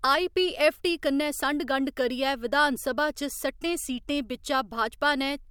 IPFT. कन्नै संढ गंढ करियै विधानसभा च सट्टें सीटें बिच्चा भाजपा ने